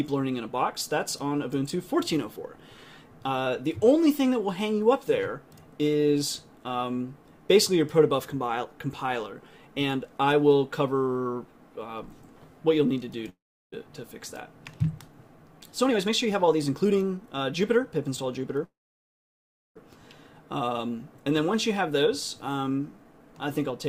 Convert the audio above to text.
deep learning in a box, that's on Ubuntu 1404. Uh, the only thing that will hang you up there is um, basically your protobuf compiler, and I will cover uh, what you'll need to do to, to fix that. So anyways, make sure you have all these, including uh, Jupyter, pip install Jupyter. Um, and then once you have those, um, I think I'll take